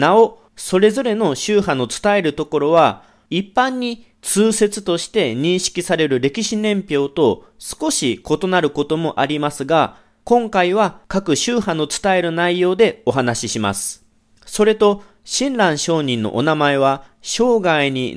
なお、それぞれの宗派の伝えるところは、一般に通説として認識される歴史年表と少し異なることもありますが、今回は各宗派の伝える内容でお話しします。それと、親鸞商人のお名前は生涯に